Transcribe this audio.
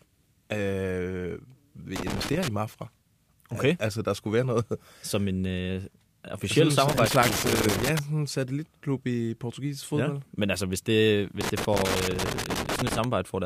øh, vil investere i Mafra. Okay. Al- altså, der skulle være noget... Som en... Øh officiel sådan samarbejdsklub. En slags, øh, øh, ja, sådan en satellitklub i portugisisk fodbold. Ja. Men altså, hvis det, hvis det får øh, sådan et samarbejde får deres